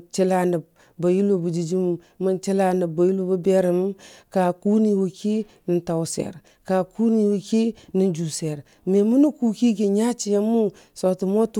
chəla nəb ba yabu ba dəjiməm, mən chəla nəb ba yʊwu bə berəməm, ka kʊʊni wʊki nən tau swer, ka kʊʊni wuki nən jʊ swer me mənə kʊʊ wʊki nən jʊ swer me mənə kʊʊ ki yəgi ya chəya mʊ sotən mo